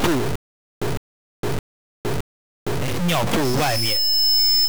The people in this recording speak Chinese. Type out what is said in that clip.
布在尿布外面。